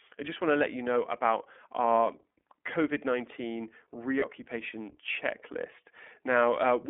I just want to let you know about our COVID 19 reoccupation checklist. Now, uh,